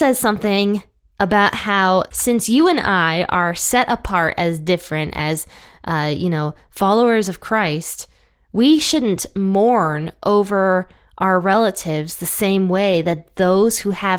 says something about how since you and i are set apart as different as uh, you know followers of christ we shouldn't mourn over our relatives the same way that those who have